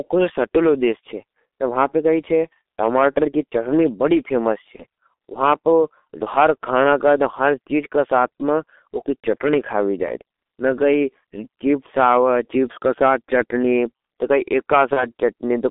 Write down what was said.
कोई सट्टलो देश हज तो वहाँ पे कही छे टमाटर की चटनी बड़ी फेमस हज। वहाँ पे हर खाना का हज तो हर चीज का साथ में वह की चटनी खावे जाये। न कही चीप्स आओ चीप्स का साथ चटनी तो कही एका साथ चटनी तो